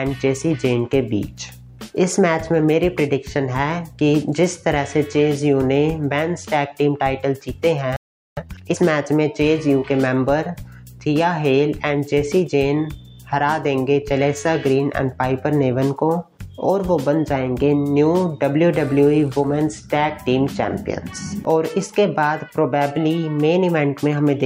and Jacy Jayne के बीच इस मैच में मेरी प्रिडिक्शन है कि जिस तरह से चेज यू ने मैंस टैग टीम टाइटल जीते हैं इस मैच में चेज यू के member Thea Hail and Jacy Jayne हरा देंगे Chelsea Green and Piper Niven को और वो बन जाएंगे new W W women's tag team champions और इसके बाद प्रोबेबली मेन इवेंट में हमें